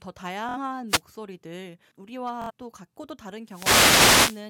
더 다양한 목소리들, 우리와 또 갖고도 다른 경험을 하고 있는